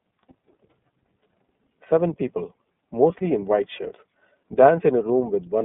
Seven people, mostly in white shirts, dance in a room with one